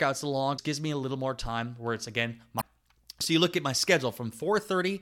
longer, gives me a little more time where it's again my So you look at my schedule from 4:30